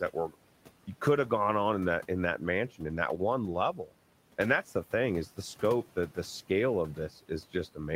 that were you could have gone on in that in that mansion in that one level. And that's the thing is the scope, the the scale of this is just